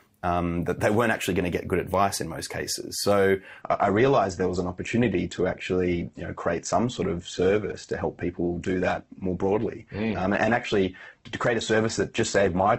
um, that they weren't actually going to get good advice in most cases. So I, realized there was an opportunity to actually you know, create some sort of service to help people do that more broadly, mm. um, and actually to create a service that just saved my